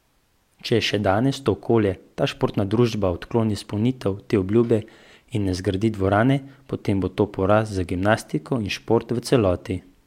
Če še danes to okolje, ta športna družba odkloni izpolnitev te obljube in ne zgradi dvorane, potem bo to poraz za gimnastiko in šport v celoti.